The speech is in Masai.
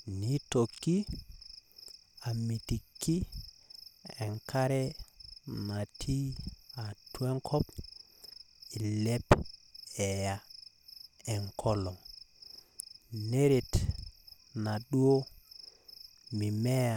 Nitoki, amitiki enkare natii atua enkop, iilep eya enkolong. Neret inaduo mimea